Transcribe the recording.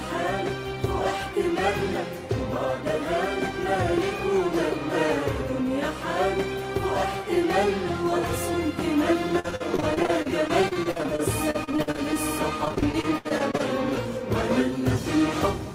الحضن